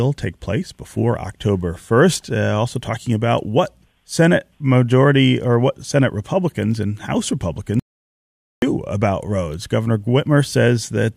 take place before October 1st. Uh, also, talking about what Senate majority or what Senate Republicans and House Republicans do about roads. Governor Whitmer says that